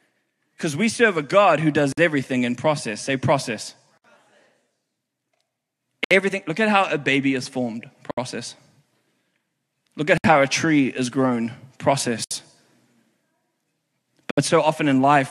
Because we serve a God who does everything in process. Say process. Everything. Look at how a baby is formed. Process. Look at how a tree is grown. Process. But so often in life,